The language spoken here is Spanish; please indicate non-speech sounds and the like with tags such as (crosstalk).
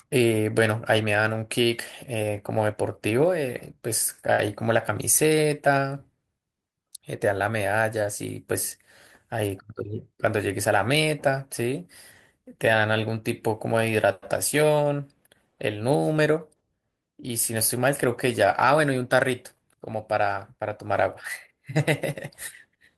Eh, bueno, ahí me dan un kick eh, como deportivo, eh, pues ahí como la camiseta, eh, te dan la medalla, sí, pues ahí cuando, lle- cuando llegues a la meta, ¿sí? Te dan algún tipo como de hidratación, el número. Y si no estoy mal, creo que ya. Ah, bueno, y un tarrito, como para, para tomar agua. (laughs)